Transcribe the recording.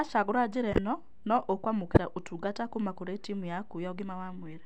Wacagũra njĩra ĩno, no ũkwamũkĩra ũtungata kuma kũrĩ timũ yaku ya ũgima wa mwĩrĩ